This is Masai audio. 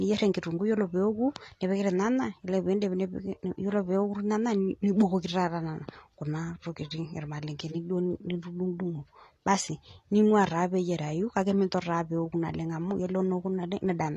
niyier enkitunguu, ore lelo neoku, nipik pee eitanana nindip ore pee eoku neitanana nibukoki taata Kuna tokitin aa ilmalenken, duo litudung'dung'o basi, ningua taa meteyierai kake nincho taa neoku naleng' amu ore pee eoku naleng',nedanadana.